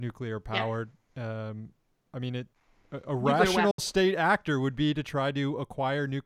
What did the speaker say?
nuclear powered. Yeah. Um, I mean, it a, a rational state actor would be to try to acquire